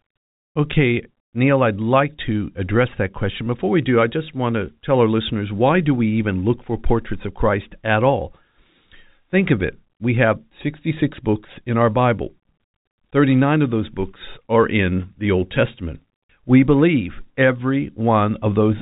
Okay, Neil, I'd like to address that question. Before we do, I just want to tell our listeners why do we even look for portraits of Christ at all? Think of it. We have 66 books in our Bible. 39 of those books are in the Old Testament. We believe every one of those